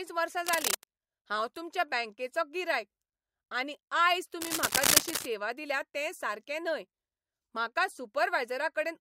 वर्सां जाली, हांव तुमच्या बँकेचो गिरायक, आनी आयज तुमी म्हाका जशी सेवा दिल्या तें सारकें न्हय. म्हाका सुपरवायजराकडेन